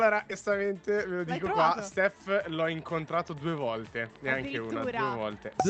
Allora, onestamente ve lo dico qua, Steph l'ho incontrato due volte, neanche una, due volte. Due